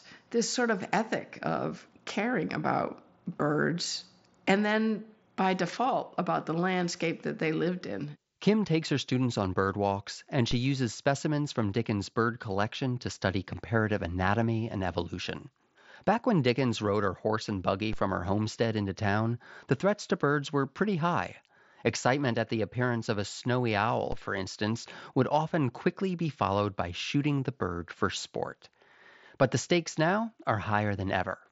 this sort of ethic of caring about birds, and then by default about the landscape that they lived in. Kim takes her students on bird walks, and she uses specimens from Dickens' bird collection to study comparative anatomy and evolution. Back when Dickens rode her horse and buggy from her homestead into town, the threats to birds were pretty high. Excitement at the appearance of a snowy owl, for instance, would often quickly be followed by shooting the bird for sport. But the stakes now are higher than ever.